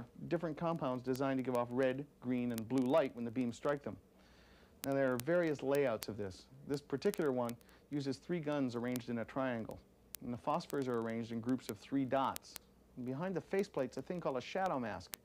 different compounds designed to give off red, green, and blue light when the beams strike them. Now there are various layouts of this. This particular one uses three guns arranged in a triangle, and the phosphors are arranged in groups of three dots. And behind the faceplate's a thing called a shadow mask.